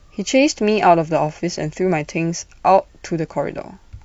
he chased me out of the office and threw my things out to the corridor